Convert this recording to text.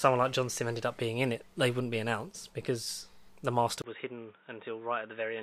someone like John Simm ended up being in it. They wouldn't be announced because the master was hidden until right at the very end